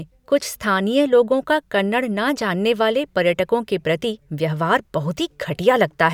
कुछ स्थानीय लोगों का कन्नड़ न जानने वाले पर्यटकों के प्रति व्यवहार बहुत ही घटिया लगता